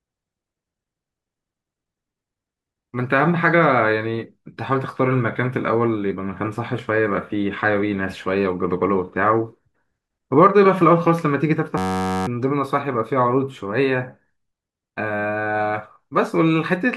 ما انت اهم حاجه يعني تحاول تختار المكان في الاول اللي يبقى مكان صح شويه يبقى فيه حيوي ناس شويه وجدجله وبتاع وبرضه يبقى في الاول خالص لما تيجي تفتح من ضمن النصائح يبقى فيه عروض شويه آه بس والحتة